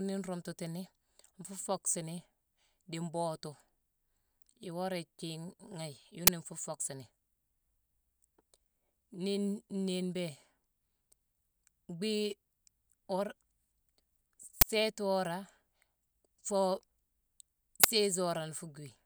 nii nruumtani, nfuu foocksini dii mbootu. Iwora ithiigh ghayi, yuuna nfuu foocksini. Nii nnééyine béé, bhii wor sééti wora, foo sééze wora la nfuu gwii.